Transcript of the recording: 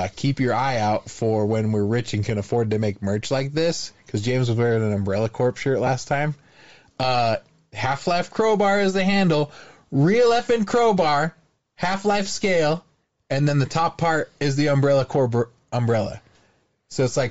keep your eye out for when we're rich and can afford to make merch like this, because James was wearing an Umbrella Corp shirt last time. Uh, Half Life Crowbar is the handle, real effing crowbar, Half Life scale, and then the top part is the Umbrella Corp umbrella. So it's like